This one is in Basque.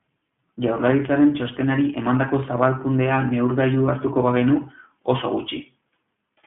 Jaurlaritzaren txostenari emandako zabalkundea neurgailu hartuko bagenu, oso gutxi.